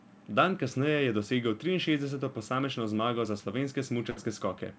Dan kasneje je dosegel triinšestdeseto posamično zmago za slovenske smučarske skoke.